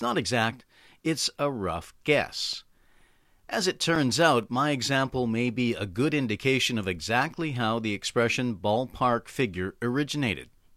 not exact, it's a rough guess. As it turns out, my example may be a good indication of exactly how the expression ballpark figure originated.